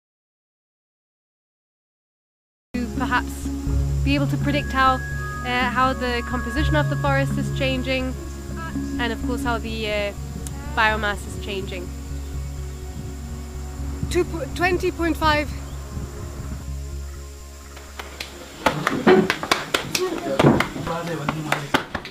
to perhaps be able to predict how, uh, how the composition of the forest is changing and of course how the uh, biomass is changing. 20.5